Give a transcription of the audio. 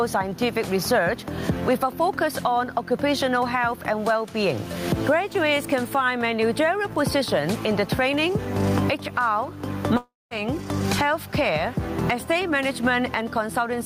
scientific research with a focus on occupational health and well-being. Graduates can find managerial positions in the training, HR, marketing, healthcare, estate management and consultancy